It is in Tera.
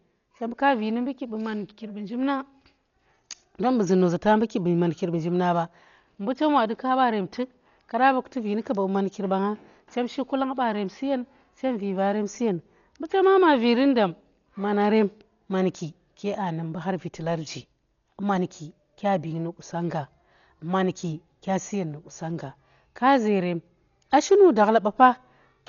chem ka vi nu mbu kib bu man- kib bu njib nang tom bu zun noza ta mbu kib bu njib na ba mbu chem wa du kaa barem tuk keda ba ku tuvinu mbu kib bu mankir ba nga chem shi kulang barem suyen chem vi vaa suyen mbu chema ma virin daam, manarem manki ke aa num mbu, har viti larji maanki kya binga nu qusongngga manki kya suyen nu qusongnggai ka zerem aa shinu dakhla ba fa